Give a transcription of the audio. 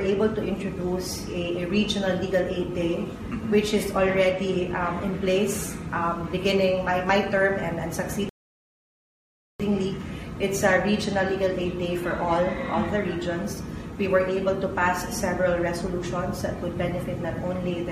able to introduce a, a regional legal aid day, mm-hmm. which is already um, in place, um, beginning my, my term and, and succeedingly. It's a regional legal aid day for all, all the regions we were able to pass several resolutions that would benefit not only the